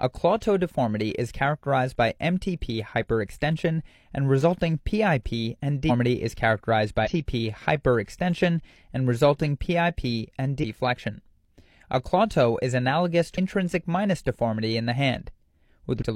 A claw toe deformity is characterized by MTP hyperextension and resulting PIP and deformity is characterized by MTP hyperextension and resulting PIP and flexion. A claw toe is analogous intrinsic minus deformity in the hand. With to